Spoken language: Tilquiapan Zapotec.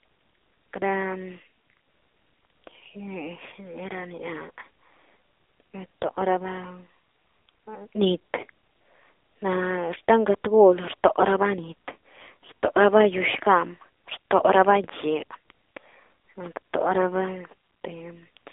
kra jinesh jerania guetoraba nitə naꞌ xtanga gol orabanitꞌ, rtorabayush gam, xtora bachyee, naꞌ rtoraba este